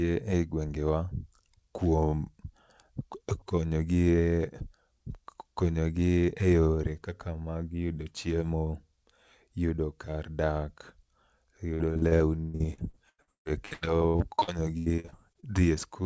e gwengewa kuom konyogi e yore kaka mag yudo chiemo, yudo kar dak, yudo lewni kendo konyogi dhi e skul